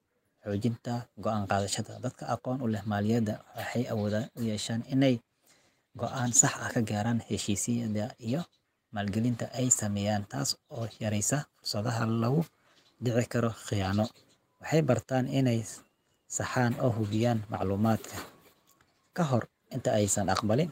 Xoojinta Go'aan Qaadashada: Dadka aqoon u leh maaliyadda waxay awood u yeeshaan inay go'aan sax ah ka gaaraan heshiisyada iyo maalgelinta ay sameynayaan, taas oo yareyneysa fursadaha lagu dhici karo khiyaano. Waxay bartaan inay saxaan oo hubiyaan macluumaadka ka hor inta aysan aqbalin